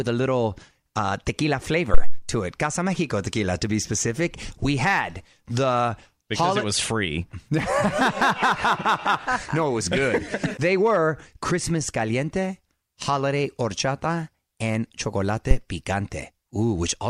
a little uh, tequila flavor to it. Casa Mexico tequila, to be specific. We had the because it was free. no, it was good. they were Christmas caliente, holiday horchata, and chocolate picante. Ooh, which all